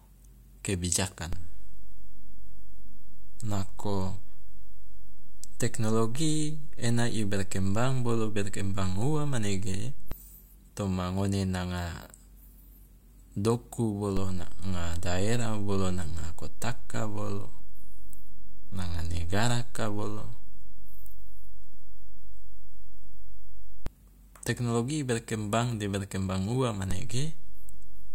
kebijakan, nako teknologi ena i berkembang bolo i berkembang ua manege toma ngone nanga doku bolo, nanga daerah bolo, nanga kotaka bolo, nanga negaraka bolo, teknologi berkembang de berkembang ua manege